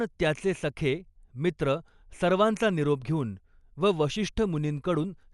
त्याचे सखे, मित्र, सर्वांचा निरोप घेऊन व वशिष्ठ मुनींकडून